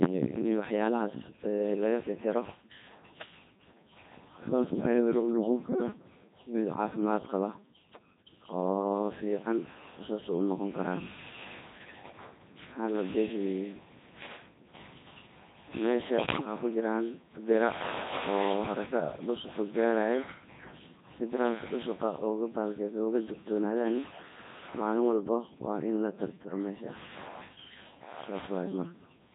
wax yalahas lagtiroh saas ayu Ayanada unoqon karah mid cafimad qaba oo fican so oo noqonkara waxa ladii Masha wax kujiran biro dusuqa gariyo sibirahas dusuqa. oo ya dugtonasan malin walbo Wa. ina latirtiro. mash saas waya marka